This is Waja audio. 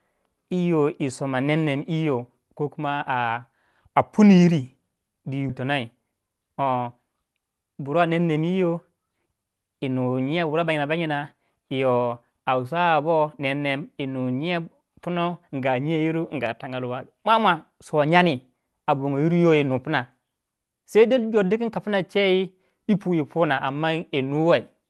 A puni yiri di yi tonoi burwa nem nem yi yoh yinu nyou burwa baina baina nem nem yi nu nyau punau nyoyiru, nyou tangalwa mwa mwa soh nyandi abongoyiru yinu pna. sede ka pna chei yi pu yi puna yinu wei,